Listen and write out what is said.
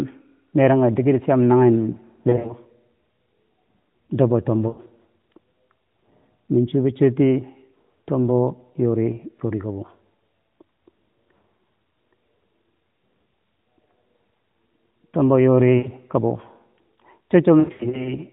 merangka diker fiyam nanghen leereu dobbo tombo mi cho bi chwot ti tombo yori yori kabo, tombo yori kabo cho cho mi chwiti